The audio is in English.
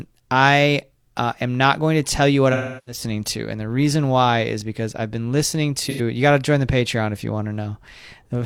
I uh, am not going to tell you what listening to. And the reason why is because I've been listening to, you got to join the Patreon if you want to know.